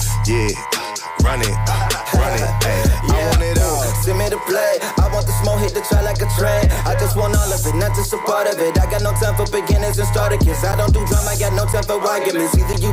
yeah, run it, run it, I want it all. got no time for beginners and starter kids. I don't do drama, I got no time for arguments. Either you